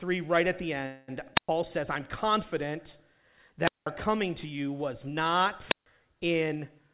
three right at the end. Paul says, I'm confident that coming to you was not in